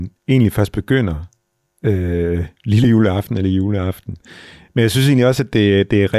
egentlig først begynder øh, lille juleaften eller juleaften. Men jeg synes egentlig også, at det, det er